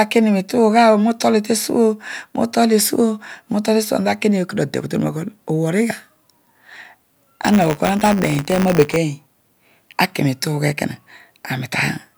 kii nitung a oh aroi utolio tesuon, multolioi skuon toutolio suon aroitakini kode bno tatuakool worigha ang ghol auta beer tebra arbekein akinituugha ekona caro,